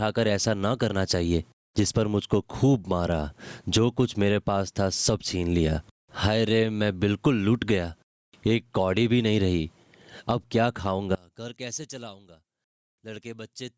खाकर ऐसा न करना चाहिए जिस पर मुझको खूब मारा जो कुछ मेरे पास था सब छीन लिया हाय रे मैं बिल्कुल लूट गया एक कौड़ी भी नहीं रही अब क्या खाऊंगा घर कैसे चलाऊंगा लड़के बच्चे